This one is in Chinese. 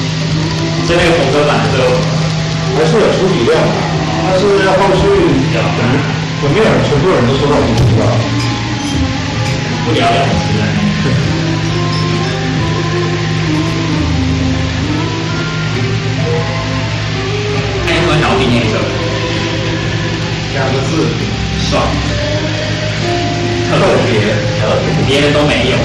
在那个同车版的时候，还是有出体量，但是后续可能有没有，全部人都收到通知了，不了了之了。调平颜色，两个字，爽，特别，特别，别人都没有。